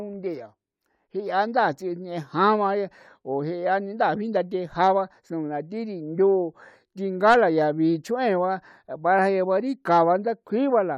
unde yaa ji'a ndaa tsiiñeja ba o je'a ni ndaa jinthatheja ba si no thi rindu thinga la yaa bichu'en ba jeo barika ba kjui ba la